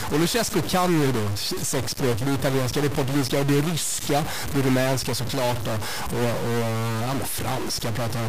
Och Luchescu kan ju då sex språk. Det är italienska, det är portugisiska, det är ryska, det är rumänska såklart då, och, och ja, franska pratar han